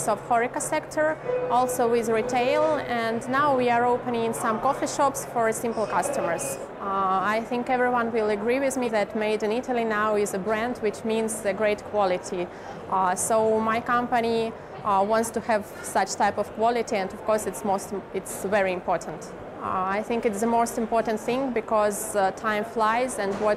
of HoReCa sector, also with retail and now we are opening some coffee shops for simple customers. Uh, I think everyone will agree with me that Made in Italy now is a brand which means the great quality. Uh, so my company uh, wants to have such type of quality and of course it's most it's very important uh, I think it's the most important thing because uh, time flies and what